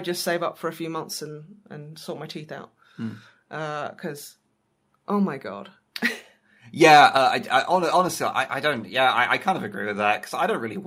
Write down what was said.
just save up for a few months and and sort my teeth out because mm. uh, oh my god yeah, uh, I, I, honestly, I, I, don't. Yeah, I, I, kind of agree with that because I don't really